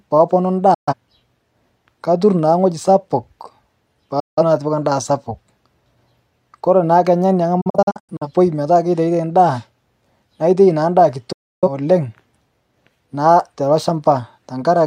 keponu indaa, katurr naa ngoji sapuk paatum naa atipika indaa sapuk. Kore naa kenya ina ng'amata napoi metaa keitaitai indaa, naitai naa indaa kitok oleng naa teilo ilshamba tengaraki